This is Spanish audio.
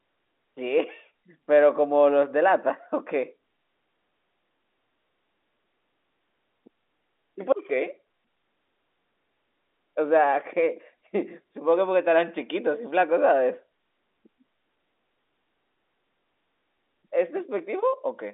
¿Qué? Pero como los delata, ok. ¿Y por qué? O sea, que supongo que porque estarán chiquitos y flacos, ¿sabes? ¿Es despectivo o qué?